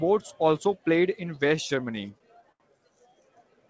Bots also played in West Germany.